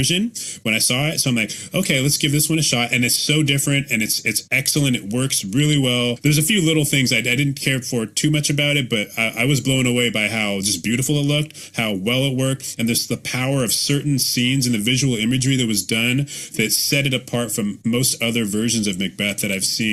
version when I saw it. So I'm like, okay, let's give this one a shot. And it's so different and it's it's excellent. It works really well. There's a few little things I, I didn't care for too much about it, but I, I was blown away by how just beautiful it looked, how well it worked, and just the power of certain scenes and the visual imagery that was done that set it apart from most other other versions of Macbeth that I've seen